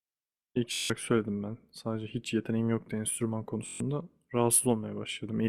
ilk şarkı söyledim ben. Sadece hiç yeteneğim yoktu enstrüman konusunda. Rahatsız olmaya başladım.